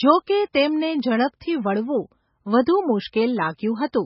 જો કે, તેમને ઝડપથી વળવું વધુ મુશ્કેલ લાગ્યું હતું.